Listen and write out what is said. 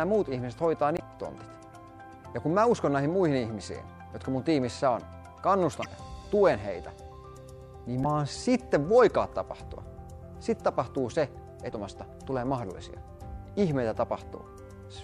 nämä muut ihmiset hoitaa omat tontit. Ja kun mä uskon näihin muihin ihmisiin, jotka mun tiimissä on, kannustan heitä, tuen heitä, niin vaan sitten voikaan tapahtua. Sitten tapahtuu se, että mahdottomasta tulee mahdollisia. Ihmeitä tapahtuu.